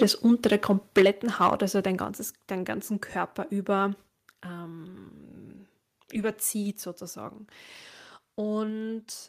das unter der kompletten Haut, also dein ganzes, deinen ganzen Körper über, ähm, überzieht sozusagen. Und